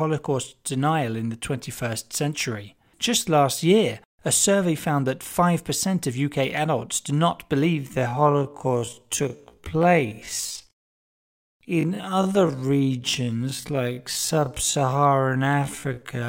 Holocaust denial in the 21st century. Just last year, a survey found that 5% of UK adults do not believe the Holocaust took place. In other regions like sub Saharan Africa,